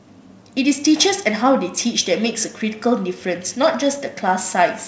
it is teachers and how they teach that makes a critical difference not just the class size